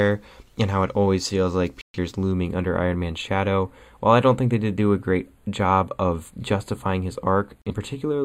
and how it always feels like Peter's looming under Iron Man's shadow. While I don't think they did do a great job of justifying his arc, in particular